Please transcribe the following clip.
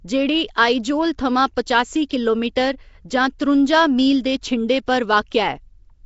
जेह्‌ड़ी आइजोल थमां पचासी किलोमीटर जां त्रुंजा मील दे छिंडे पर वाक्या ऐ।